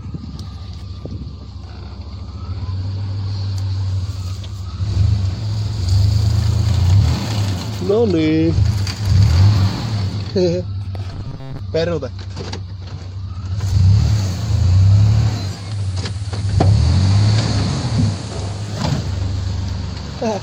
Noni. Perda. Ah,